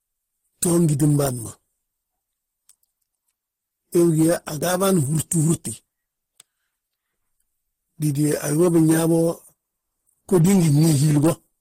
bton gitin bâan ma, we gi yaa a bân húrti húrti; Titi gi ma binyaa bo ghódin ginhihiili go,